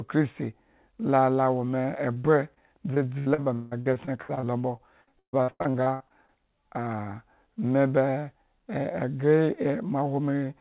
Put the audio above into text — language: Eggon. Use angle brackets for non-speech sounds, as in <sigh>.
kristi lala wo me ebre dzodzila ba me e gresongre kala alo mbo, la ba sa nga <hesitation> me be ”e ee” greme hwo me